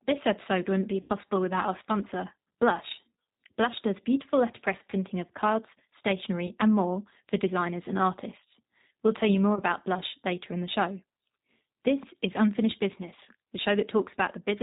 This episode wouldn't be possible without our sponsor, Blush. Blush does beautiful letterpress printing of cards, stationery, and more for designers and artists. We'll tell you more about Blush later in the show. This is Unfinished Business, the show that talks about the business